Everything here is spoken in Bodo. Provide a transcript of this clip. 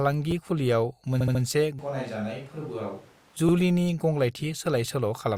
फालांगि खुलियाव मोनसे गनायजानाय फोर्बोआव जुलिनि गंग्लायथि सोलाय-सोल'